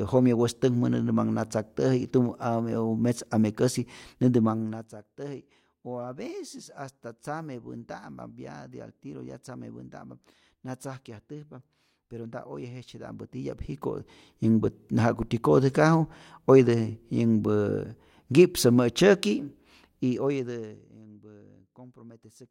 jyomye wästäjkmäk näntä manh na tzaktäji, tumä ame'oj o metz amekäsi näntä manh na tzaktäji o a veces hasta tzame pänta'map ya dealtiro ya tzame pänta'map na tzajkyajtäjpa, pero nta oye jejtzyeta'mpä titya'p, jiko' yänhpä ja'kutyä ko'täjkaju oyetä yänhpä nki'psä mä'tzyäki' y oyetä yänhpä comprometetzäkä